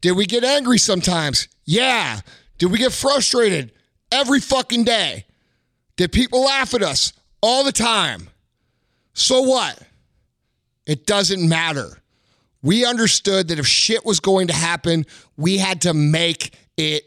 Did we get angry sometimes? Yeah. Did we get frustrated every fucking day? Did people laugh at us all the time? So what? It doesn't matter. We understood that if shit was going to happen, we had to make it